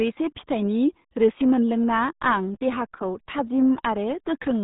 खुरैसे फिथाइनि रोसि मोनलोंना आं देहाखौ थाजिम आरो गोख्रों